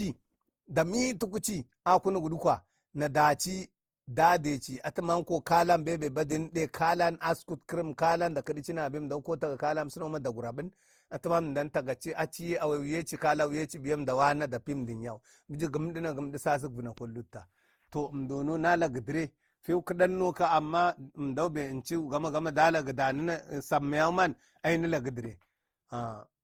da murtuka chi akunu guɗkwa na dachi dade chi, atəmanko kalan askustəkrəm. kalan da kədachi nabe. achiman dagurabən, əmdau nachi na da pi əmdi. zmdau tagachi ənno, achiyen kala achiyau aweu, biya gamɗa biya gəmɗa sasan lutta, to əndono təna melagə dəre.